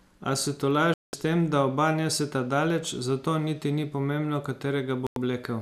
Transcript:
A se tolaži s tem, da oba neseta daleč, zato niti ni pomembno, katerega oblekel.